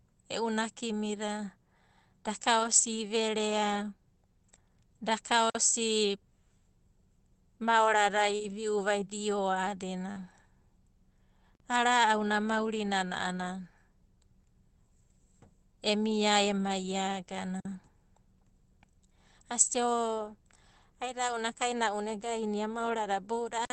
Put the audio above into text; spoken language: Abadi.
e'u nakimida daka osi iverea, daka osi moarada iviu vaidio o a'adina. A'a ra'auna maurinana a'ana emia emai agana. Asia o aida'una kaina'una egaina moarada boudadai